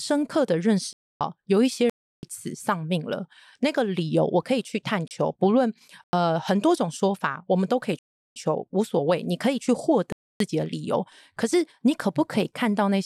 深刻的认识到，有一些此丧命了。那个理由我可以去探求，不论呃很多种说法，我们都可以求，无所谓。你可以去获得自己的理由，可是你可不可以看到那